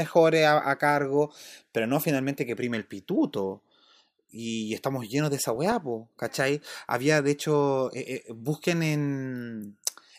mejores a, cargo, pero no finalmente que prime el pituto y estamos llenos de esa weá, ¿cachai? Había, de hecho, busquen en,